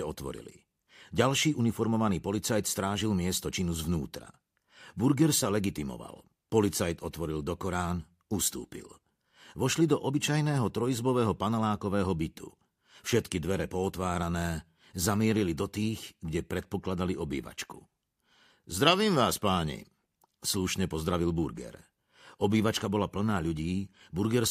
otvorili. Ďalší uniformovaný policajt strážil miesto činu zvnútra. Burger sa legitimoval. Policajt otvoril dokorán, ustúpil. Vošli do obyčajného trojizbového panelákového bytu. Všetky dvere pootvárané, zamierili do tých, kde predpokladali obývačku. Zdravím vás, páni, slušne pozdravil Burger. Obývačka bola plná ľudí, burger